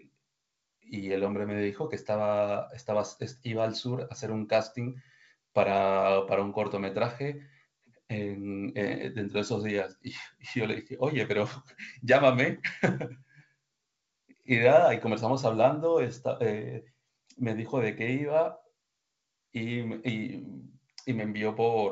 y el hombre me dijo que estaba, estaba, es- iba al sur a hacer un casting para, para un cortometraje en, eh, dentro de esos días. Y, y, yo le dije, oye, pero llámame. Y nada, y comenzamos hablando, esta, eh, me dijo de qué iba y, y, y me envió por,